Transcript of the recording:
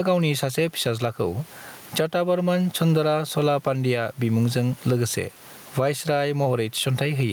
गावनि सासे फिसाज्लाखौ जटावर्मन सुंदर च'ल-पांड्या बिमुंजों लोगोसे वाइसराय महरै थिसनथाइ होयो,